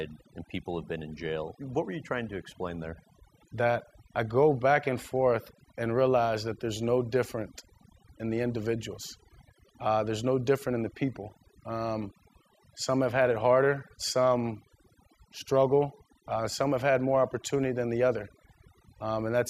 and people have been in jail. What were you trying to explain there? That I go back and forth and realize that there's no different in the individuals. Uh, there's no different in the people. Um, some have had it harder, some struggle, uh, some have had more opportunity than the other. Um, and that's